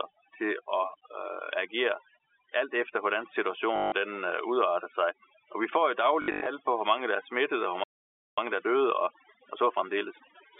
til at agere alt efter, hvordan situationen den udarter sig. Og vi får jo daglige tal på, hvor mange der er smittet, og hvor mange der er døde, og, og så fremdeles.